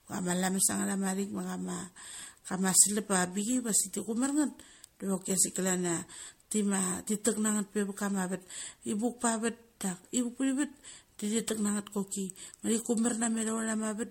a ma lamas anchathik ma cha ma slep a vunbik vasik tekumar nget. Doaki a sik klan chia lima chi tek ngnet pe vat kama vat. Ivuk peveth da thitek nagnet koki. Thikimar mamet athama vet